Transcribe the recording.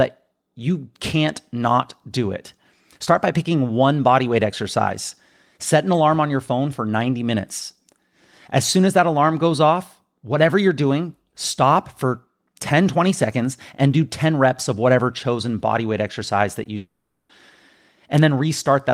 that you can't not do it. Start by picking one bodyweight exercise. Set an alarm on your phone for 90 minutes. As soon as that alarm goes off, whatever you're doing, stop for 10, 20 seconds and do 10 reps of whatever chosen body weight exercise that you And then restart that